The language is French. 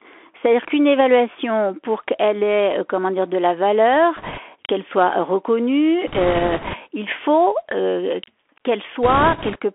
C'est-à-dire qu'une évaluation, pour qu'elle ait euh, comment dire, de la valeur, qu'elle soit reconnue, il faut qu'elle soit quelque